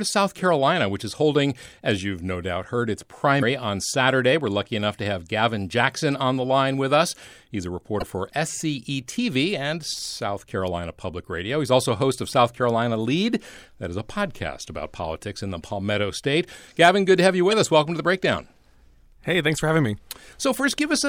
to South Carolina, which is holding, as you've no doubt heard, its primary on Saturday. We're lucky enough to have Gavin Jackson on the line with us. He's a reporter for SCE TV and South Carolina Public Radio. He's also host of South Carolina Lede, that is a podcast about politics in the Palmetto State. Gavin, good to have you with us. Welcome to the breakdown. Hey, thanks for having me. So first, give us